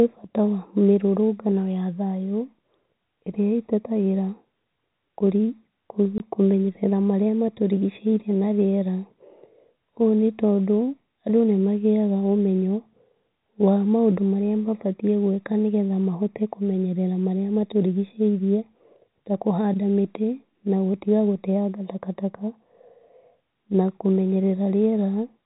bata wa mĩrũrũngano ya thayũ ,ĩrĩa ĩtetagĩra kũrĩ kũmenyerera marĩa matũrigicĩirie na rĩera, ũũ nĩ tondũ, andũ nĩ magia ũmenyo wa maũndũ marĩa mabatiĩ nĩ gwĩka, nĩgetha mahote kũmenyerera marĩa matũrigicĩirie, ta kũhanda mĩtĩ na gũtiga gũteanga takataka, na kũmenyerera rĩera.